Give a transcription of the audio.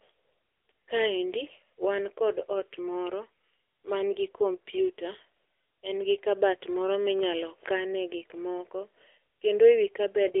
Kaendi, wan kod ot moro man gi computer, en gi kabat moro minyalo kane gik moko, kendo ewi kabedego